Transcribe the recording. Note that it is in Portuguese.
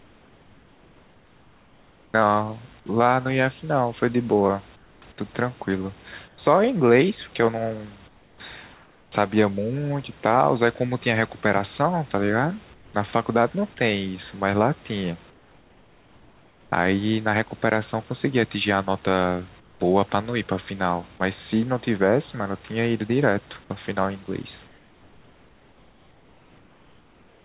Não, lá no IF não, foi de boa, tudo tranquilo. Só em inglês, porque eu não sabia muito e tal, aí como tinha recuperação, tá ligado? Na faculdade não tem isso, mas lá tinha. Aí na recuperação eu consegui atingir a nota boa para não ir para final, mas se não tivesse, mano, eu tinha ido direto para final em inglês.